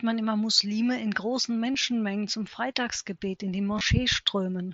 man immer Muslime in großen Menschenmengen zum Freitagsgebet in die Moschee strömen.